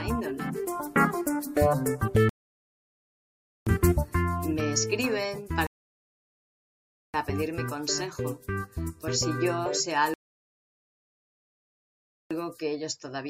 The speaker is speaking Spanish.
índole me escriben para pedirme consejo, por si yo sé algo que ellos todavía